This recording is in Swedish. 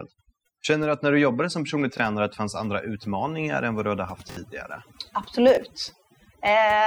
Känner du att när du jobbade som personlig tränare att det fanns andra utmaningar än vad du hade haft tidigare? Absolut.